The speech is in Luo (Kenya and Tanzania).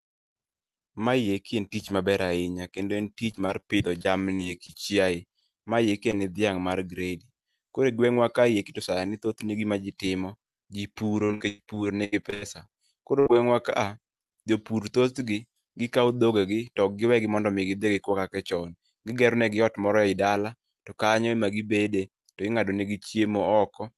Mayieki en tich maber ahinya, kendo en tich mar pidho jamni eki chiaye. Mayieki en dhiang' mar gredi, koro e gweng'wa kayieki to sani thothne gima ji timo, ji puro nikech pur nigi pesa. Koro gweng'wa kaa, jopur thothgi, gikawo dhoge gi tok giwegi mondomi gidhi gikwa kaka chon. Gigero negi ot moro ei dala, to kanyo ema gibede, to ing'ado negi chiemo oko,